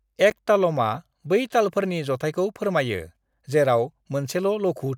एकतालमआ बै तालफोरनि जथायखौ फोरमायो जेराव मोनसेल' लघु